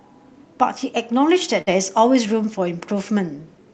but he acknowledged that there is always room for improvement